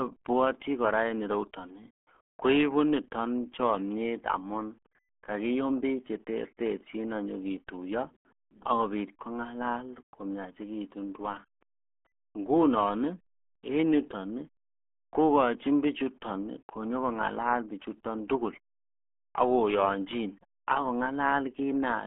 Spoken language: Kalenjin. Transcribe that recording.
neabwati koraa en ireyu koibu niton chamyet amun kakiyum bik cheterteren akinyo ketuiyo akobit kongalal komiachekitunbtwan ngunon en yuton kokachin bichuton konyo kongalal bichuton tugul akoyanchin akongalal kit